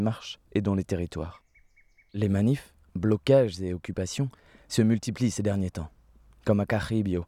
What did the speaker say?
marches et dans les territoires. Les manifs, blocages et occupations se multiplient ces derniers temps, comme à Caribio,